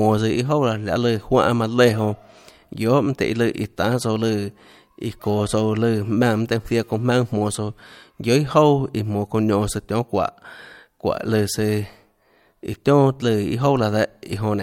jmonå tsøã iâ jouà laã lahê lùã juánhã manã léã jonã guiohà mønâ tøhê lùã iã tanhâ tsouã lùã iã çoå tsouã lùã maùnã mnâ tøhê zaiã çounã jmaønâ monå tsouã guiohà iâ jouà jmonå çounã nionå tsouã tionhâ çuáhå çuáhå lùãsøã iã tionà lùã iâ jouà laã dehâ iã jonã